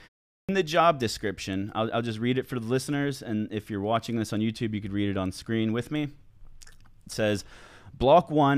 in the job description, I'll, I'll, just read it for the listeners. And if you're watching this on YouTube, you could read it on screen with me. It says, Block One